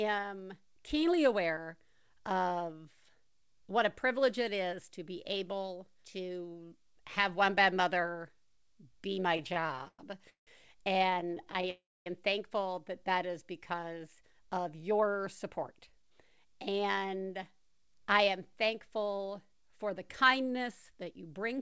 am keenly aware of what a privilege it is to be able to have one bad mother be my job. And I am thankful that that is because of your support. And I am thankful for the kindness that you bring